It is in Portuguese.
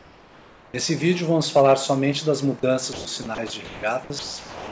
Nesse vídeo vamos falar somente das mudanças nos sinais de regatas,